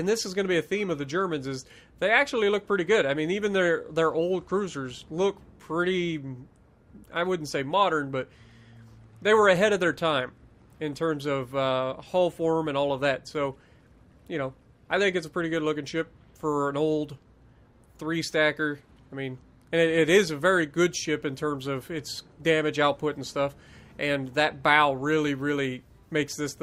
this is going to be a theme of the Germans, is they actually look pretty good. I mean, even their their old cruisers look pretty, I wouldn't say modern, but they were ahead of their time in terms of uh, hull form and all of that. So, you know, I think it's a pretty good looking ship for an old three stacker. I mean, and it, it is a very good ship in terms of its damage output and stuff. And that bow really, really makes this